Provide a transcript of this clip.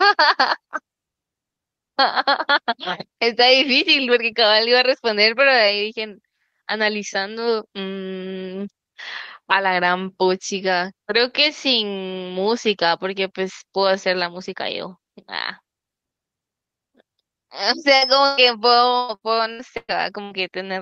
Está difícil porque cabal iba a responder, pero de ahí dije, analizando mm, a la gran puchica. Creo que sin música, porque pues puedo hacer la música yo. Ah. O sea, como que puedo, puedo, no sé, va, como que tener